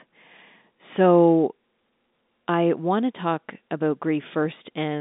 So, I want to talk about grief first and